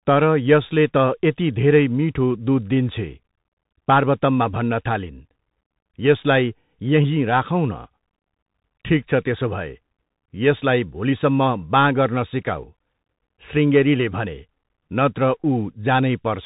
तर यसले त यति धेरै मिठो दुध दिन्छे!' पार्वतम्मा भन्न थालिन्। 'यसलाई यहीँ राखौँ न!', 'ठिक छ त्यसो भए, यसलाई भोलिसम्म बाँ गर्न सिकाऊ' शृङ्गेरीले भने, 'नत्र ऊ जानैपर्छ!'